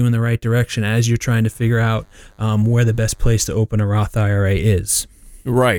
in the right direction as you're trying to figure out um, where the best place to open a roth ira is Right,